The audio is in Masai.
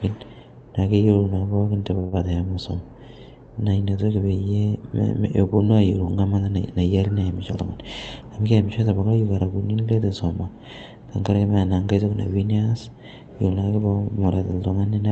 keyiolo pookin tipat enkisuma naa enakata epuonu ayiolou erishata naishaa neyimi oltung'ani amu keyamisho Kuna kera kutiti amu eitu esuma neeku naa meeta aitoki naas naa kelo ake oltung'ani